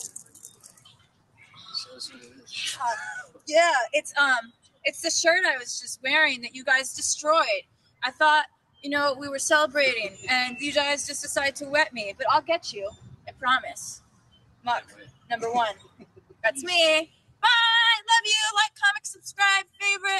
Yeah. Uh, yeah, it's um, it's the shirt I was just wearing that you guys destroyed. I thought you know, we were celebrating and you guys just decided to wet me, but I'll get you. I promise. Muck, number one. That's me. Bye! Love you! Like, comment, subscribe, favorite.